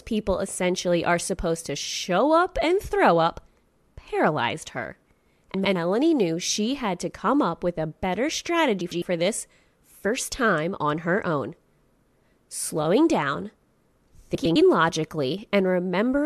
salespeople essentially are supposed to show up and throw up paralyzed her. And Melanie knew she had to come up with a better strategy for this first time on her own. Slowing down, thinking logically, and remembering